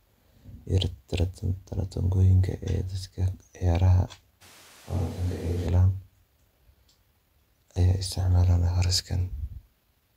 tartan tartan Tartanoyinka dadka ciyaaraha orodka ay galaan ayaa isticmaalaya faraskan.